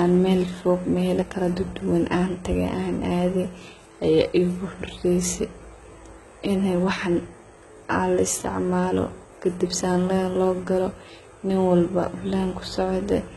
oo mela kaladuduwan an tage an adhe ayaa iguhorese in wixi laisticmalo nin walbo len kusocdho